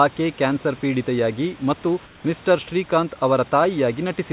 ಆಕೆ ಕ್ಯಾನ್ಸರ್ ಪೀಡಿತೆಯಾಗಿ ಮತ್ತು ಮಿಸ್ಟರ್ ಶ್ರೀಕಾಂತ್ ಅವರ ತಾಯಿಯಾಗಿ